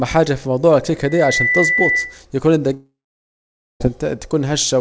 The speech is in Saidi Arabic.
حاجة في موضوع الكيكه دي عشان تظبط يكون الدجيج عشان تكون هشه